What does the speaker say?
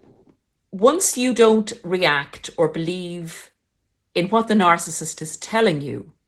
once you don't react or believe in what the narcissist is telling you,